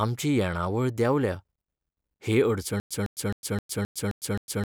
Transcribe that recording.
आमची येणावळ देंवल्या ! हे अडचणीचेर मार्ग